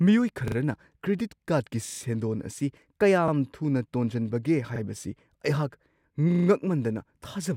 ꯃꯤꯑꯣꯏ ꯈꯔꯅ ꯀ꯭ꯔꯦꯗꯤꯠ ꯀꯥꯔꯗꯀꯤ ꯁꯦꯟꯗꯣꯟ ꯑꯁꯤ ꯀꯌꯥꯝ ꯊꯨꯅ ꯇꯣꯖꯟꯕꯒꯦ ꯍꯥꯏꯕꯁꯤ ꯑꯩꯍꯥꯛ ꯉꯛꯃꯟꯗꯅ ꯊꯥꯖꯕ